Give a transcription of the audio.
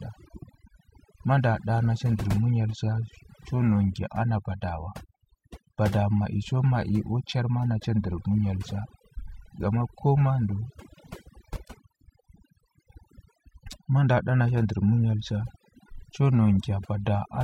Ma ndəa ɗa na cha ndər munyal cha, tlə cho ngya ana bada wa. Bada ma i cho ma i u char ma a nacha ndər munyal cha. Ngama ko maa ndəu, ma ndəa ɗa nacha ndər munyal cha, cho nau ngya bada